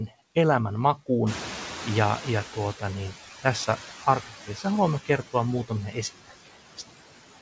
elämän makuun ja, ja tuota niin, tässä artikkelissa haluamme kertoa muutamia esimerkkejä tästä.